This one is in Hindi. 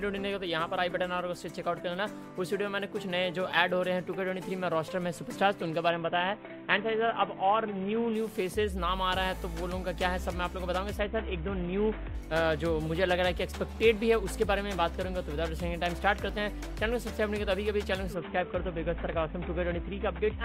नहीं देखा तो यहाँ पर आई बटन और उससे चेकआउट कर लेना उस वीडियो में मैंने कुछ नए जो एड हो रहे हैं टू के ट्वेंटी थ्री में रॉस्टर में सुपरस्टार्स तो उनके बारे में बताया है एंड साथ साथ अब और न्यू न्यू फेसेस नाम आ रहा है तो वो लोगों का क्या है सब मैं आप लोग को बताऊँगा साथ साथ एक दो न्यू जो मुझे लग रहा है कि एक्सपेक्टेड भी है उसके बारे में बात करूँगा तो विदाउट टाइम स्टार्ट करते हैं चैनल को सब्सक्राइब नहीं किया तो अभी कभी चैनल सब्सक्राइब कर दो बेगस्तर का टू के ट्वेंटी थ्री का अपडेट्स